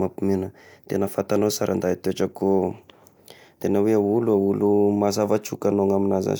mampiomehy agna, tegna fantagnao sara da i toetrako, tegna hoe olo, olo mazava troka agnao amigna zashy